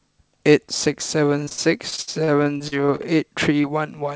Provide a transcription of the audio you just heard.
eight six seven six seven zero eight three one